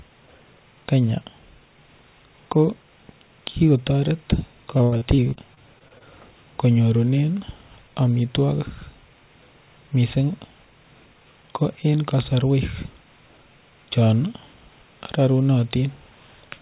Kenya ko ki kotoret kabatik konyorunen amitwogik mising ko en kasarwek chon rorunotin